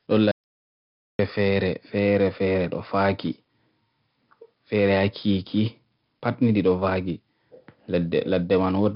Ɗon feere ngesaaji e leydi feere feere: keeki, aays kirim, payi (payi e aapu, payi e cheri), puɗiŋ, kostaarde,